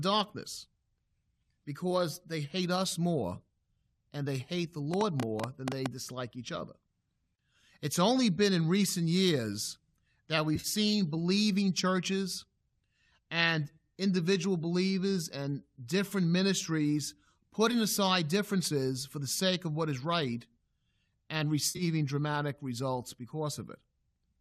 darkness, because they hate us more and they hate the Lord more than they dislike each other. It's only been in recent years that we've seen believing churches and individual believers and different ministries putting aside differences for the sake of what is right and receiving dramatic results because of it.